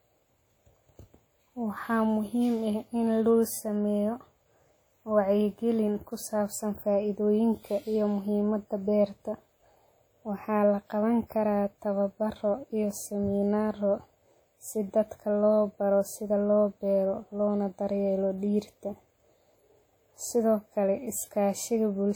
Waxaa muhiim eh ini lagu sameyo wacya galin kusabsan faidoyinka iyo muhiimaada beerta waxaa laqawn kara tawa baro iyo siminaro habka lo baro sitha lo beero iyo sitha lo daryelo digirta, sithokale iskashiga